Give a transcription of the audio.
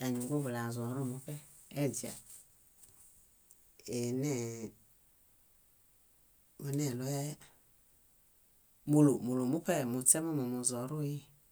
yañunguḃuleazõrũmuṗe eźia, enee waboneɭoyae múlu múlu muśemomuṗe muzõrũi,